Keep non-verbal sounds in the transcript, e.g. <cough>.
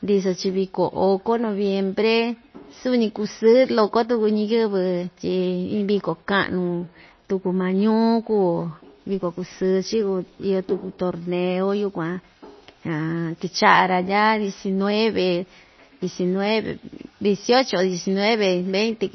ndiso‑chi viko oko noviembre, suu‑ñi kusɨɨ loko tuku ñiyɨvɨ tyi iin viko ka'nu tuku maa ñuu kuu, viko kusɨɨ‑chi kuu iyo tuku torneo yukuan <noise> <hesitation> kicha'a‑ra ndya diecinueve diecinueve dieciocho o diecinueve veinte